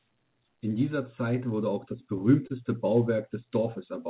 In dieser Zeit wurde auch das berühmteste Bauwerk des Dorfes